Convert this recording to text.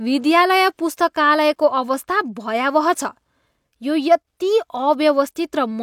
विद्यालय पुस्तकालयको अवस्था भयावह छ, यो यति अव्यवस्थित र